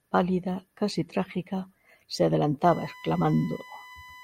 , pálida , casi trágica , se adelantaba exclamando :